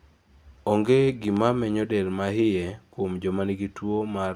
onge gima menyo del mahie kuom joma nigi tuo mar